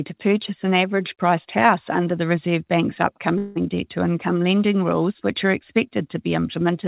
to purchase an average priced house under the Reserve Bank's upcoming debt to income lending rules, which are expected to be implemented